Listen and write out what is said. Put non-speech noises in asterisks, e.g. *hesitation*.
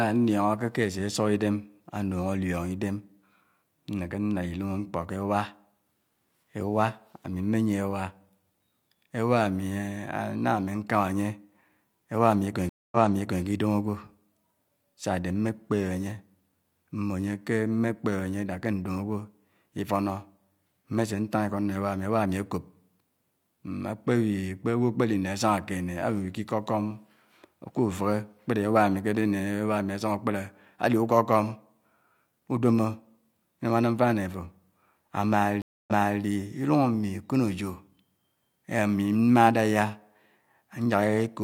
ndiòngèkè kè ásè sóp idèm ánuk ádiòngò idèm nnèkè nnó idòmò mkpè kè éwà, á mí mmènyè éwà, é wà ámi *hesitation* ná ami nkama ányè éwà mi ikèmè idòm ágwò sà ‘dè mmè kpèb ányè mbò ányè, ké mèkpèb ányè that kè ndóm ágwò ifónó, mmésè táng ikó nnó éwà mi, éwà mi ákòb akpe bi, agwo akpèdi nè àsángá ákénè ábi ki kò-kòn, ku fèghè kpèdè éwà mi kè dè nè éwà ami ásángá ukpèdè ádi ukókóm, udommò ánuk ánam mfànà mè àfò, ámàn ádi ilòng ámi ákònèyò, ámmà dáyá, nyák èkò